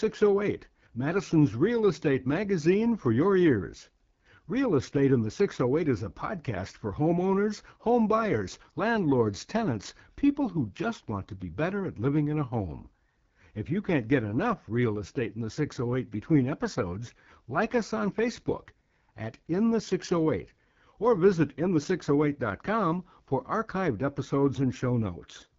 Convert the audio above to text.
608, Madison's real estate magazine for your ears. Real Estate in the 608 is a podcast for homeowners, home buyers, landlords, tenants, people who just want to be better at living in a home. If you can't get enough Real Estate in the 608 between episodes, like us on Facebook at In the 608 or visit inthe608.com for archived episodes and show notes.